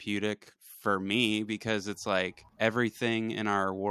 therapeutic for me because it's like everything in our world